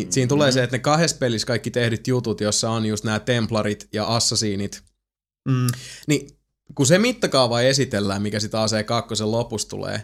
siinä tulee mm. se, että ne kahdessa pelissä kaikki tehdyt jutut, jossa on just nämä templarit ja assasiinit, mm. niin kun se mittakaava esitellään, mikä sitä ase 2 lopussa tulee,